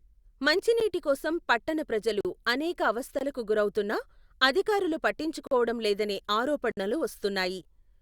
మంచినీటి కోసం పట్టణ ప్రజలు, అనేక అవస్థలకు గురౌతున్నా, అధికారులు పట్టించుకోవడం లేదనె ఆరోపణలు వస్తున్నాయి.